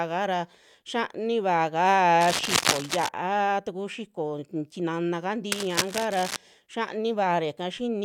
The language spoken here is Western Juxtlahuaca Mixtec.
kaara xiaaniva kaa xiko yia'a, taku xiko tinanaka ntii ñaaka ra xianivaa ra yaka xini